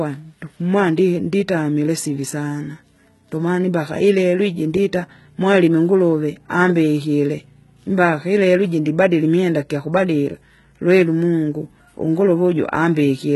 ukwani tukumwandi nditamile sivi sana. Ndomaana imbaka ilelwi iji ndita, mwalimi unguluve ambikile, imbak ilelo iji ndibadili imwenda kyakubadila, lweri umungu unguluve uju ambikile,